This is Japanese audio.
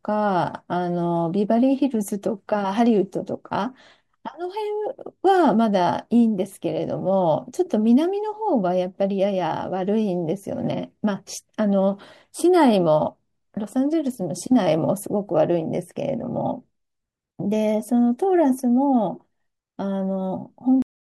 か、あの、ビバリーヒルズとか、ハリウッドとか、あの辺はまだいいんですけれども、ちょっと南の方はやっぱりやや悪いんですよね。まあ、しあの、市内も、ロサンゼルスの市内もすごく悪いんですけれども、で、そのトーラスも、あの、本に、